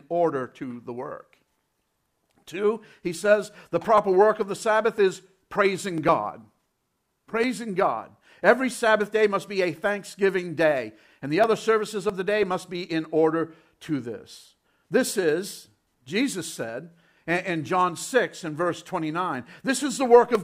order to the work. Two, he says, the proper work of the Sabbath is praising God. Praising God. Every Sabbath day must be a thanksgiving day, and the other services of the day must be in order to this. This is, Jesus said in John 6 and verse 29, this is the work of